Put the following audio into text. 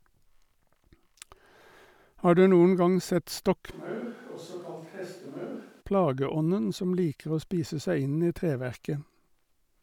Har du noen gang sett stokkmaur , også kalt hestemaur, plageånden som liker å spise seg inn i treverket?